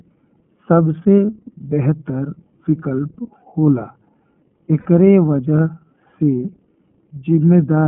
सबसे बेहतर विकल्प होला, एकरे वजह से जिम्मेदारी